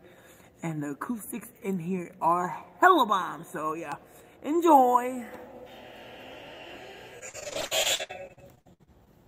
and the acoustics in here are hella bomb. So yeah, enjoy.